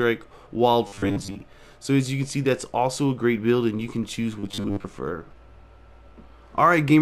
Strike, Wild Frenzy. So as you can see, that's also a great build and you can choose what you would prefer. Alright gamers,